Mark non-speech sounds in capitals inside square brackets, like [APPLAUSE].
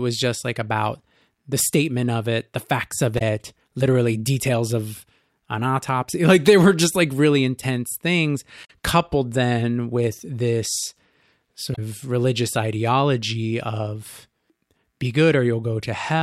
was just like about the statement of it, the facts of it, literally details of an autopsy. [LAUGHS] Like they were just like really intense things, coupled then with this sort of religious ideology of be good or you'll go to